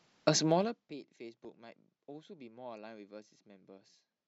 a smaller paid Facebook might also be more aligned with us its members